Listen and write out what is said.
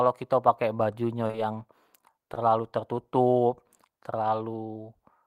kito pake baju nyo yang terlalu tertutup, terlalu